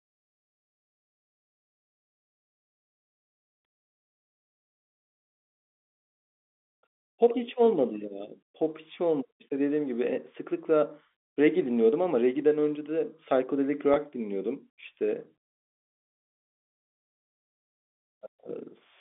Pop hiç olmadı ya. Pop hiç olmadı. İşte dediğim gibi e, sıklıkla reggae dinliyordum ama reggae'den önce de psychedelic rock dinliyordum. İşte e, se-